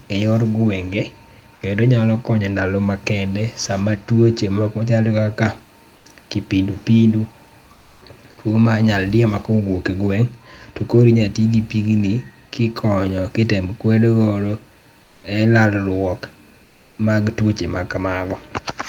eyor gwenge kendo onyalo konyo endalo makende sama tuoche moko machalo kaka kipindupindu tuo mar nyaldiemakowuok e gweng' to koro inyalo ti gipigni kikonyo kitemo kwed godo elalruok mag tuoche ma kamago.